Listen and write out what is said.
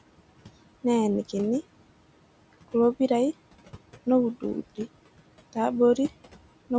neeinikini kulo piirai, noudiudi teabori